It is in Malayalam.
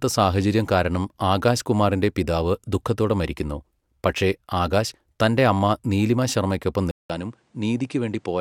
സാഹചര്യം കാരണം ആകാശ് കുമാറിന്റെ പിതാവ് ദുഃഖത്തോടെ മരിക്കുന്നു, പക്ഷേ ആകാശ് തന്റെ അമ്മ നീലിമ ശർമ്മയ്ക്കൊപ്പം നിൽക്കാനും നീതിക്കുവേണ്ടി